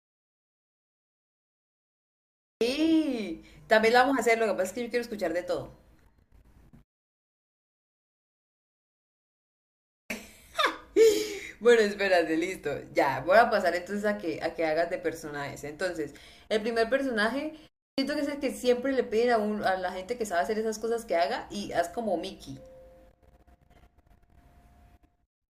Sí, también la vamos a hacer, lo que pasa es que yo quiero escuchar de todo. Bueno, espérate, listo. Ya, voy a pasar entonces a que, a que hagas de personajes. Entonces, el primer personaje, siento que es el que siempre le piden a, un, a la gente que sabe hacer esas cosas que haga y haz como Mickey.